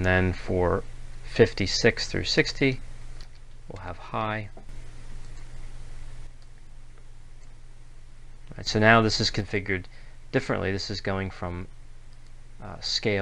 then for 56 through 60 we'll have high so now this is configured differently this is going from uh, scale